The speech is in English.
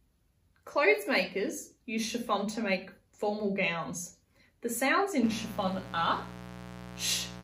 Clothes makers use chiffon to make formal gowns. The sounds in chiffon are sh,